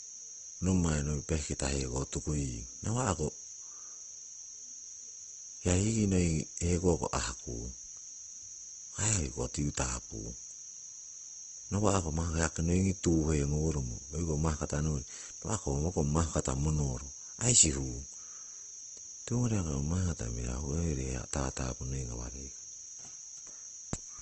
nommai pehkita wo tukuying, nawako hiya yii noingi hekoko ahkuung, ho aii hoikoh tiki tapuung. Nawa'ko mahkataki noingi tuhe ngoworomo hoi mahkata nowori, nawa'ko ongyi rokong mahkata monoro aii sihung. Tiwongori yaki ong mahkata mirahu hoyori hiya tatapu noi ngawareikori.